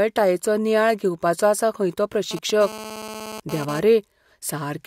कुशळटायेचो नियाळ घेवपाचो आसा खंय तो प्रशिक्षक. देवा रे, सारकी